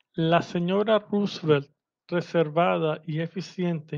La Sra Roosevelt, reservada y eficiente,